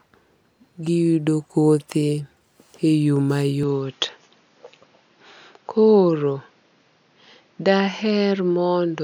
giyudo kothe e yoo mayot. Koro daher mondo